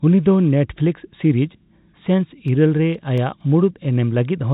ᱩᱱᱤ ᱫᱚ Netflix series ᱥᱮᱱᱥ ᱤᱨᱟᱹᱞ ᱨᱮ ᱟᱭᱟᱜ ᱢᱩᱲᱩᱫ ᱮᱱᱮᱢ ᱞᱟᱹᱜᱤᱫ